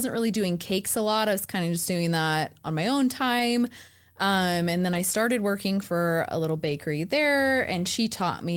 wasn't really doing cakes a lot. I was kind of just doing that on my own time. Um, and then I started working for a little bakery there, and she taught